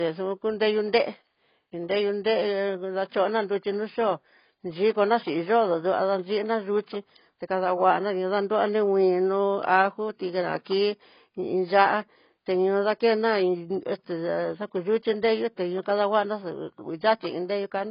xexu kunreyu nré, nreyunre dachona nruxhi no'o yo'ó, yikona xhin yodo duadaxhina nruxhi ta kandanguana nridanruani nguinó ajo tidaki tiya'á, teño ndakena iin este yakuyuxi nreyu, teyu kanguana yaxhi iin nreyú kanó.